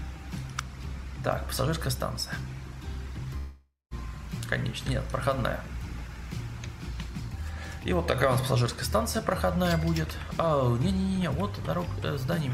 Так, пассажирская станция. Конечно, нет, проходная. И вот такая у нас пассажирская станция проходная будет. А, не-не-не, вот дорог э, зданиями-то